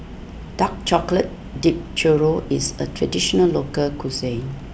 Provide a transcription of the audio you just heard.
Dark Chocolate Dipped Churro is a Traditional Local Cuisine